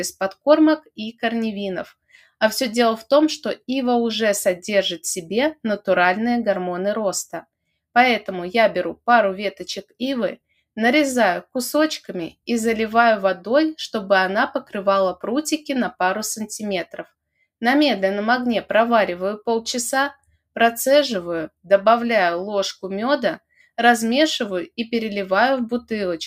без подкормок и корневинов. А все дело в том, что ива уже содержит в себе натуральные гормоны роста. Поэтому я беру пару веточек ивы, Нарезаю кусочками и заливаю водой, чтобы она покрывала прутики на пару сантиметров. На медленном огне провариваю полчаса, процеживаю, добавляю ложку меда, размешиваю и переливаю в бутылочку,